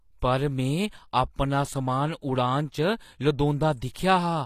पर मैं अपना समान उड़ान च लदोंदा दिक्खेआ हा।